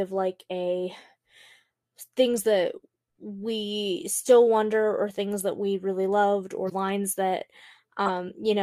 of like a things that we still wonder or things that we really loved or lines that um, you